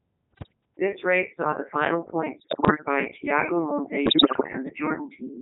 This race saw the final points scored by Tiago Monteiro and the Jordan team.